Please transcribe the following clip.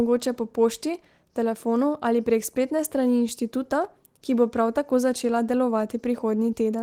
mogoče po pošti, telefonu ali prek spletne strani inštituta, ki bo prav tako začela delovati prihodnji teden.